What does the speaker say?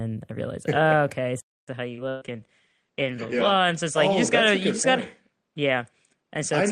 And I realized, oh, okay, it's because of how you look and and blah, yeah. blah. And so it's like oh, you just gotta you just gotta yeah. And so I never